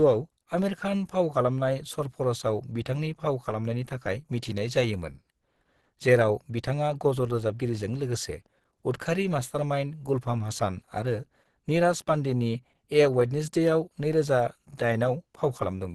आव आमिर खान फाव खालामनाय "सरफ'र'श"आव बिथांनि फाव खालामनायनि थाखाय मिथिनाय जायोंमोन, जेराव बिथाङा गजल रोजाबगिरिजों लागोसे उदखारि मास्टारमाइन्ड गुलफाम हासान आरो नीराज पांडेनि "ए वेडनेस्डे"आव (2008) फाव खालामदोंमोन।